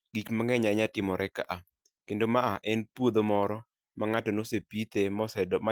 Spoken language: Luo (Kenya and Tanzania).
gik mang'eny ahinya timore ka a. Kendo ma en puodho moro ma ng'ato nosepithe ma